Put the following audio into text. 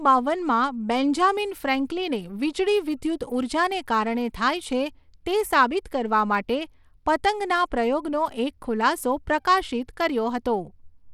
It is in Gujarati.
બાવનમાં, બેન્જામિન ફ્રેન્કલિને વીજળી વિદ્યુતઊર્જાને કારણે થાય છે તે સાબિત કરવા માટે પતંગના પ્રયોગનો એક ખુલાસો પ્રકાશિત કર્યો હતો.